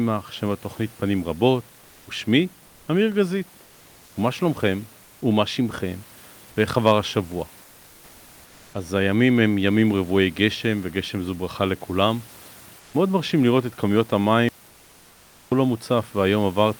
בצמח, שם התוכנית פנים רבות, ושמי אמיר גזית. ומה שלומכם? ומה שמכם? ואיך עבר השבוע? אז הימים הם ימים רבועי גשם, וגשם זו ברכה לכולם. מאוד מרשים לראות את כמויות המים החול המוצף, והיום עברתי